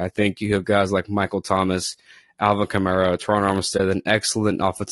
I think you have guys like Michael Thomas, Alvin Kamara, Terron Armstead, an excellent offensive